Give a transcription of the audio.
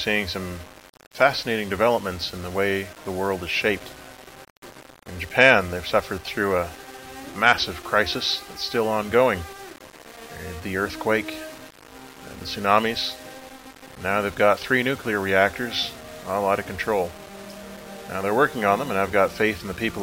seeing some fascinating developments in the way the world is shaped. In Japan, they've suffered through a massive crisis that's still ongoing the earthquake, the tsunamis. Now they've got three nuclear reactors, all out of control. Now they're working on them, and I've got faith in the people